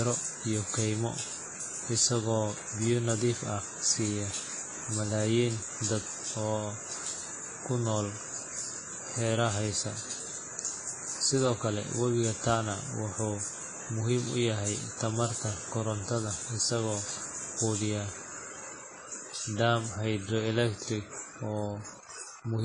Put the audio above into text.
iyo keymo, isagoo biyo nadiif ah siinaya malaayiin dad ah oo ku nool hareeraha. Sidoo kale, webiga Tana wuxuu muhiim u yahay tamarta korontada isagoo quudiya dam hydroelectric oo